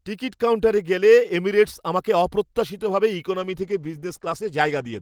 ticket কাউন্টারে গেলে Emirates আমাকে অপ্রত্যাশিতভাবে ইকোনমি থেকে বিজনেস ক্লাসে জায়গা দিয়ে